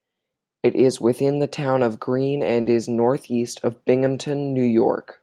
It is within the town of Greene and is northeast of Binghamton, New York.